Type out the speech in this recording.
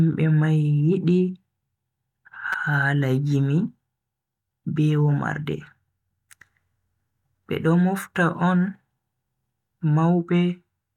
Himbe mai yidi hala gimi be womarde. Be do mofta on maube